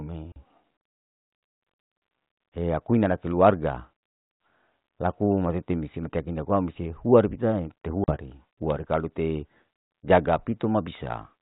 heaku ina na keluarga, laku matete misie matea iaku niame siu huari pitae, ite huari, huari kalu ite jaga pito ma bisa,